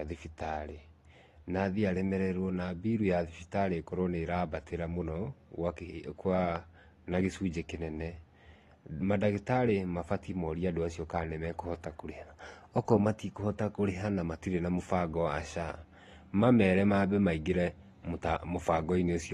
thibitarĩ na athĩĩ aremererwo na birũ ya thibitarĩ ĩkorwo nĩ ĩrambatĩra mũno na gĩcunjĩ kĩnene, mandagĩtarĩ mabatĩĩ morie andũ acio ka nĩmekũhota kũrĩha, akorwo matikũhota kũrĩha na matirĩ na mũbango wa social health authority mamere mambe maingĩre mũbango-inĩ ũcio